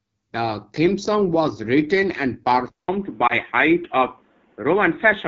The theme song was written and performed by Height of Roman Fashion.